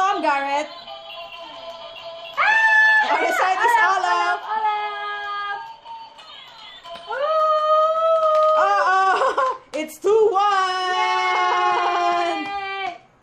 Tom, Garrett? Ah! On the side is Olaf. Olaf! Uh-oh! It's 2-1!